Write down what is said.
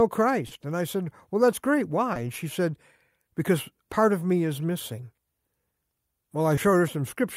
know Christ. And I said, Well, that's great. Why? And she said, because part of me is missing. Well, I showed her some scripture